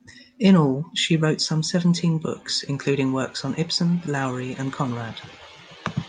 In all, she wrote some seventeen books, including works on Ibsen, Lowry and Conrad.